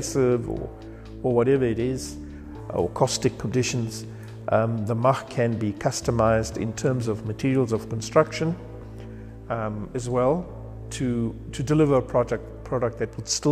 abrasive or, or whatever it is, or caustic conditions, um, the Mach can be customized in terms of materials of construction um, as well to, to deliver a product, product that would still